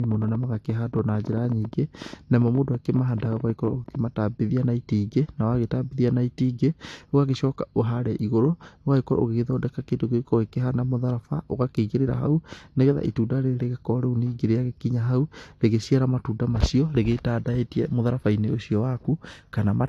mũno na magakĩhandwo na njĩra nyingĩ, namo mũndũ akĩmahandaga ũgakorwo ũkĩmatambithia na itingĩ. Na wagĩtambithia na itingĩ ugagĩcoka harĩa igũrũ ũgagĩkorwo ũgĩgĩthondeka kĩndũ gĩgũgĩkorũo gĩkĩhana mũtharaba, ũgakĩigĩrĩra hau nĩ getha itunda rĩrĩ rĩgakorwo rĩagĩkinya hau rĩgĩciara matunda macio rĩgĩtandaĩtie mũtharaba-inĩ ũcio waku, kana